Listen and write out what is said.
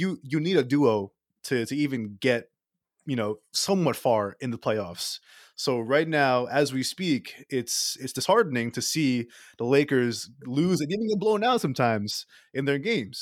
you you need a duo to to even get you know somewhat far in the playoffs. So right now, as we speak, it's it's disheartening to see the Lakers lose and even get blown out sometimes in their games.